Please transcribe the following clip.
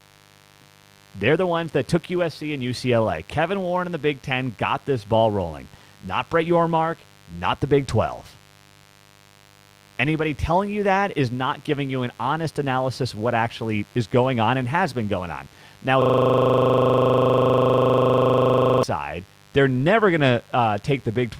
They're the ones that took USC and UCLA. Kevin Warren and the Big Ten got this ball rolling. Not Brett Yormark, not the Big 12. Anybody telling you that is not giving you an honest analysis of what actually is going on and has been going on. Now, with side. They're never going to uh, take the Big